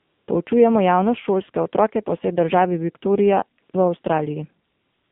Poučujemo javnost, šolske otroke, po vsej državi Viktorija v Avstraliji.